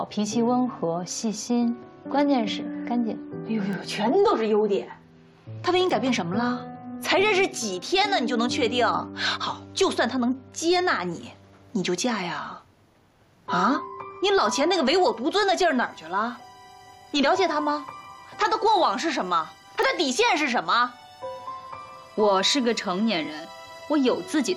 脾气温和，细心。关键是干净，哎呦呦，全都是优点。他为你改变什么了？才认识几天呢，你就能确定？好，就算他能接纳你，你就嫁呀？啊？你老钱那个唯我独尊的劲儿哪儿去了？你了解他吗？他的过往是什么？他的底线是什么？我是个成年人，我有自己